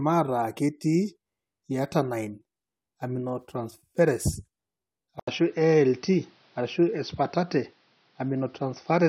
ataa ketii ealanine aminotransferase (ALT) ashu easpartate aminotransferase